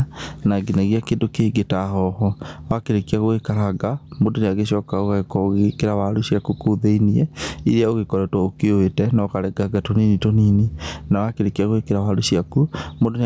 na nginyagia kĩndũ kĩngĩ ta hoho, wakĩrĩkia gũgĩkaranga mũndũ nĩagĩcokaga ũgakorwo ũgĩkĩra waru ciaku thĩinĩ iria ũgĩkoretwe ũkĩũĩte na ũkarenganga tũnini tũnini, na wakĩrĩkia gũĩkĩra waru ciaku mũndũ